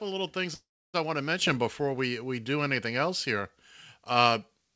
little things I want to mention before we we do anything else here. Uh,